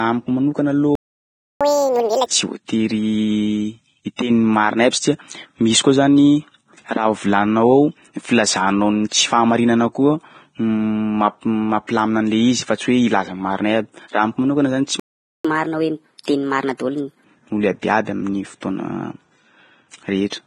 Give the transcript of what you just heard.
Raha amiko manokana aloha hoe ny olombelona tsy voatery hiteny ny marina iaby satria misy koa zany raha volaninao ao filazanao ny tsy fahamarinana koa mamp- mampilamina an'le izy fa tsy hoe ilaza ny marina iaby, raha amiko manokana zany tsy marina hoe miteny ny marina daholy ny ny olo iabiaby amin'ny fotoana rehetra.